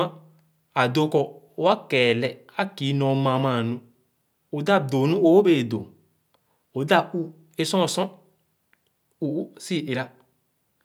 l dõ kɔr õ akèèrè ã kii nɔr mãã mãã nu. Õ dãp dõ nu õõ bẽẽ dõ. Õ dãp ụ é sor õ sor ụ ụ sii ẽrà.